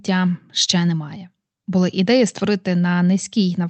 сміття ще немає. Була ідея створити на низькій